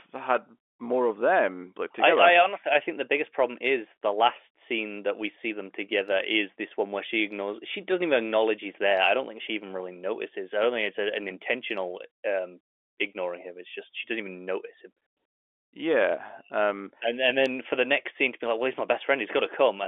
had more of them like together. I, I, honestly, I think the biggest problem is the last scene that we see them together is this one where she ignores. She doesn't even acknowledge he's there. I don't think she even really notices. I don't think it's a, an intentional um, ignoring him. It's just she doesn't even notice him. Yeah. Um, and and then for the next scene to be like, well, he's my best friend. He's got to come, and